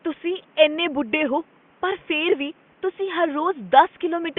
ਤੁਸੀਂ ਇੰਨੇ ਬੁੱਢੇ ਹੋ ਪਰ ਫਿਰ ਵੀ, ਤੁਸੀਂ ਹਰ ਰੋਜ਼ ਦਸ ਕਿਲੋਮੀਟਰ